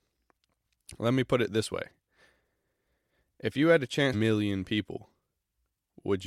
Let me put it this way if you had a chance million people, would